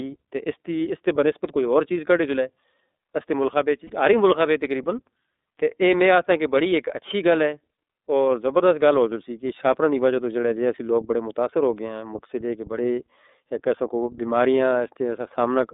تے اس تے بنسبت کوئی اور چیز کٹے جلے اس تے ملخہ بیچ آرہی ملخہ بیچ تقریباً تے ای می آتھاں کے بڑی ایک اچھی گال ہے اور زبردست گال ہو جڑسی کہ شاپران دی وجہ تو جڑے جے اسی لوگ بڑے متاثر ہو گئے ہیں۔ مقصد ہے کہ بڑے بیماریاں اس تے سامنک